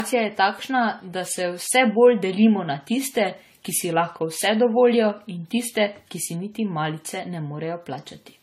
je takšna, da se vse bolj delimo na tiste, ki si lahko vse dovolijo, in tiste, ki si niti malice ne morejo plačati.